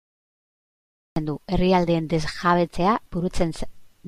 bultzatzen du, herrialdeen desjabetzea burutzen